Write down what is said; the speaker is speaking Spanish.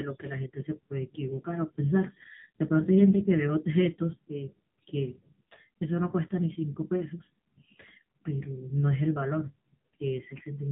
lo que la gente se puede equivocar o pensar. De pronto hay gente que ve objetos eh, que eso no cuesta ni cinco pesos, pero no es el valor, que es el